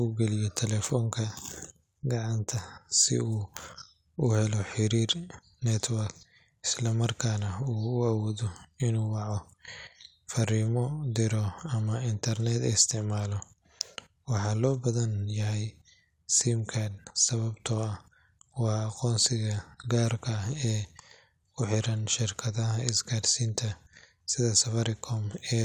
geliyo taleefoonka gacanta si uu u helo xiriir network isla markaana uu u awoodo inuu waco, fariimo diro, ama internet isticmaalo. Waxaa loo baahan yahay sim card sababtoo ah waa aqoonsigaaga gaarka ah ee ku xiran shirkadda isgaarsiinta sida Safaricom,